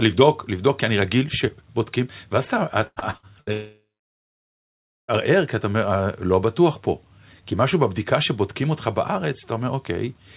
לבדוק, לבדוק, כי אני רגיל שבודקים, ואז אתה, אתה מתערער, כי אתה אומר, אה, לא בטוח פה. כי משהו בבדיקה שבודקים אותך בארץ, אתה אומר, אוקיי.